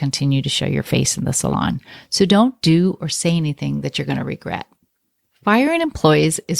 continue to show your face in the salon. So don't do or say anything that you're going to regret. Firing employees is